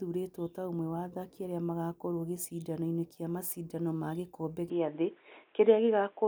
athurĩtwo ta ũmwe wa athaki arĩa magakoruo gĩcindanoinĩ kĩa macindano ma gĩkombe gĩa thĩ, kĩrĩa gĩgakorwo